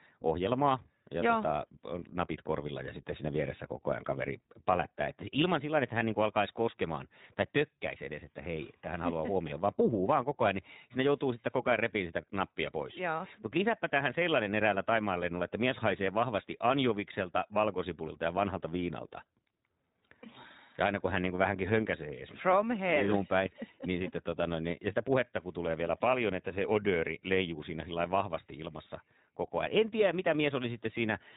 ohjelmaa, ja tota, napit korvilla ja sitten siinä vieressä koko ajan kaveri palättää. Että ilman sillä että hän niin kuin alkaisi koskemaan tai tökkäisi edes, että hei, tähän haluaa huomioon, vaan puhuu vaan koko ajan, niin siinä joutuu sitten koko ajan repiin sitä nappia pois. Mutta lisäpä tähän sellainen eräällä taimaanlennolla, että mies haisee vahvasti anjovikselta, valkosipulilta ja vanhalta viinalta. Ja aina kun hän niin kuin vähänkin hönkäsee From hell. päin, niin sitten tota noin, niin- ja sitä puhetta kun tulee vielä paljon, että se odööri leijuu siinä sillä vahvasti ilmassa koko ajan. En tiedä, mitä mies oli sitten siinä